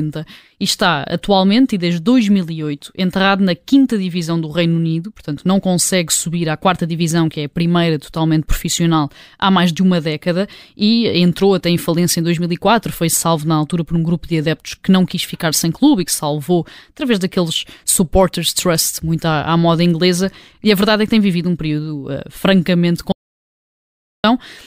e está atualmente e desde 2008 enterrado na quinta divisão do Reino Unido, portanto não consegue subir à quarta divisão, que é a primeira totalmente profissional há mais de uma década e entrou até em falência em 2004. Foi salvo na altura por um grupo de adeptos que não quis ficar sem clube e que salvou através daqueles supporters trust, muito à, à moda inglesa. E a verdade é que tem vivido um período uh, francamente então.